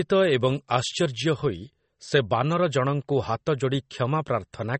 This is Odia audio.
ଏବଂ ଆଶ୍ଚର୍ଯ୍ୟ ହୋଇ ସେ ବାନରଜଣଙ୍କୁ ହାତଯୋଡ଼ି କ୍ଷମା ପ୍ରାର୍ଥନା